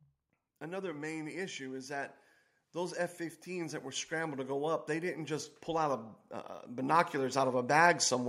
Another main issue is that those F 15s that were scrambled to go up, they didn't just pull out a, uh, binoculars out of a bag somewhere